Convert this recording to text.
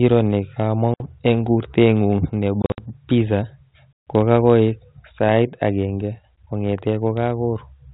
ingiro nekamong eng kurte ngu nebo pizza kokakoek sait agenge kongetee kokakur